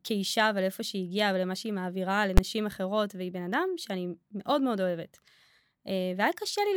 כאישה ולאיפה שהיא הגיעה ולמה שהיא מעבירה לנשים אחרות, והיא בן אדם שאני מאוד מאוד אוהבת. אה, והיה קשה לי